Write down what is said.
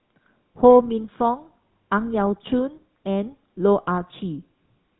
Ho Minfong Ang Yau Choon and Loh Ah Chee